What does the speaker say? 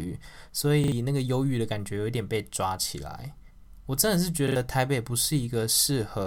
雨，所以那个忧郁的感觉有点被抓起来。我真的是觉得台北不是一个适